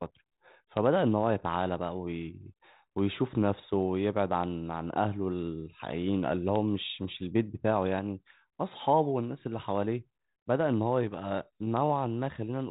فترة فبدأ ان هو يتعالى بقى وي... ويشوف نفسه ويبعد عن عن اهله الحقيقيين اللي هو مش مش البيت بتاعه يعني اصحابه والناس اللي حواليه بدأ ان هو يبقى نوعا ما خلينا